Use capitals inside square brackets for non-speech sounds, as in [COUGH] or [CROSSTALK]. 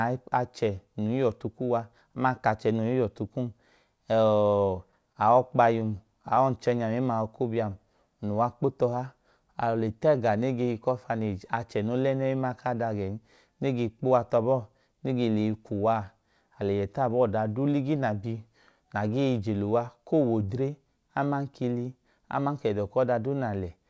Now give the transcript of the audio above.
achẹ n n y’ihotu kuwa aman k’achẹ nu y’ihotu kum [HESITATION] aọkpa iyum aọnchẹnyan mema. Okobiam, nl’uwa kpotọha, alọ le t’ega ne ga hi k’orphanage, achẹ no lẹnẹ aman kada gẹn ne gee kpuwa tabọọ nege lei kuwaa, ale yẹ taabọọ ọdaduu ligi na bi agee je luwa koo w’odre, aman kili aman edọ k’ọda duu na le,